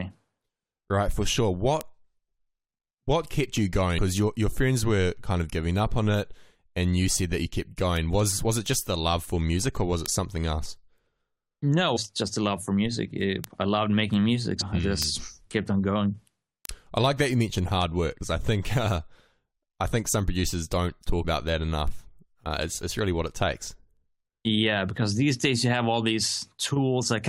Right, for sure. What what kept you going? Because your your friends were kind of giving up on it, and you said that you kept going. Was was it just the love for music, or was it something else? No, it was just a love for music. I loved making music, mm. I hmm. just kept on going. I like that you mentioned hard work because I think uh, I think some producers don't talk about that enough. Uh, it's it's really what it takes. Yeah, because these days you have all these tools that